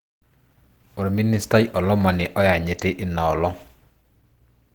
Orministai olomoni oyanyiti linaolong.